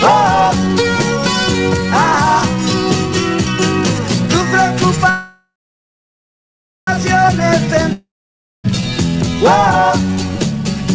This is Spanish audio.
oh, ah, tus preocupaciones tendrás, oh,